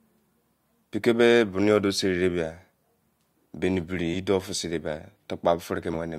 ki pei he bu mi you do seri beh boni biri ye don